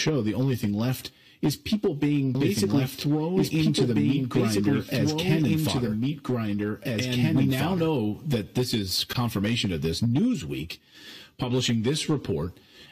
show, the only thing left is people being basically thrown into the meat grinder as cannon fodder and we now know that this is confirmation of this. Newsweek publishing this report